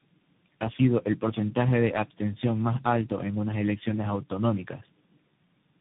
Ha sido el porcentaje de abstención más alto en unas elecciones autonómicas.